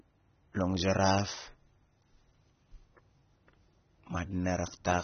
languzaraf madina raktak